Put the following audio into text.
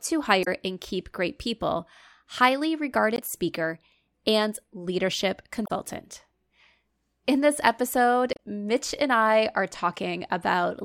to Hire and Keep Great People, highly regarded speaker, and leadership consultant. In this episode, Mitch and I are talking about